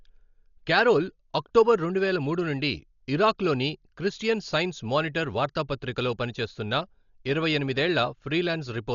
Carroll October రెండువేల మూడు నుండి ఇరాక్లోని క్రిస్టియన్ సైన్స్ మానిటర్ వార్తాపత్రికలో పనిచేస్తున్న ఇరవై ఎనిమిది ఏళ్ల ఫ్రీలాన్స్